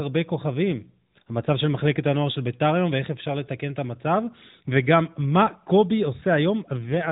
הרבה כוכבים. המצב של מחלקת הנוער של ביתר היום ואיך אפשר לתקן את המצב, וגם מה קובי עושה היום,